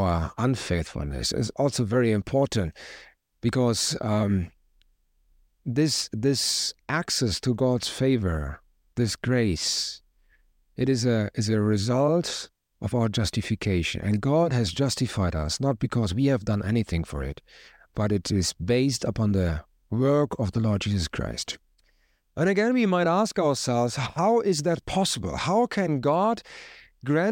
our unfaithfulness. It's also very important because um, this this access to God's favor, this grace, it is a is a result of our justification, and God has justified us not because we have done anything for it, but it is based upon the work of the Lord Jesus Christ. And again, we might ask ourselves, how is that possible? How can God grant